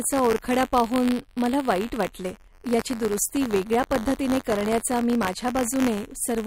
ओरखडा पाहून मला वाईट वाटले, याची दुरुस्ती वेगळ्या पद्धतीने करण्याचा मी माझ्या बाजूने